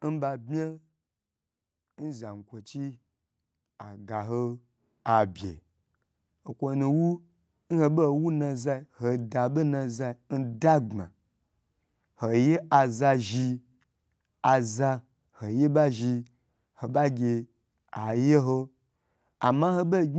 nba bmya n zanyi kwochi aga ho abye okwo nuwu, n hoɓo wu nazai hodaɓo na zai dagbma, hoye aza zhi hoɓa gye aye ho, amma ho ɓe